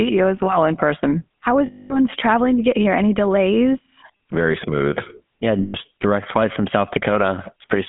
see you as well in person. How was everyone's traveling to get here? Any delays? Very smooth. Yeah, just direct flight from South Dakota. It's pretty